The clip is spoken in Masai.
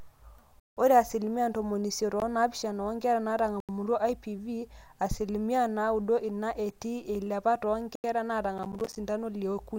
ore asilimia ntomoni isiet onaapishana oonkera netang'amutua IPV. asilimia naaudo ina etii eilepa toonkera naatang'amutua osindano liookuni